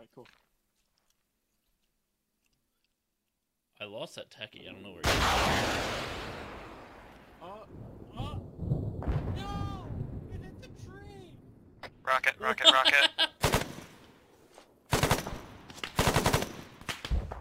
cool. I lost that techie. I don't know where he uh, uh, No! It hit the tree! Rocket, rocket, rocket.